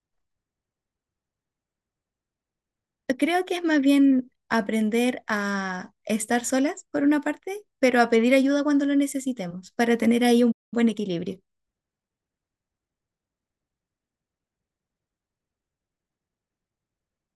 Creo que es más bien aprender a estar solas por una parte, pero a pedir ayuda cuando lo necesitemos para tener ahí un buen equilibrio.